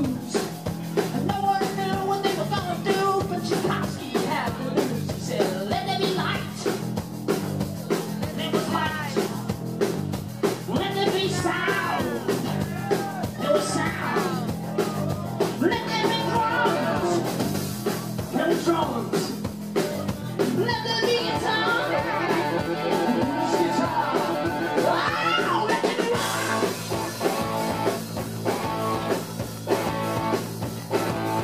flowers.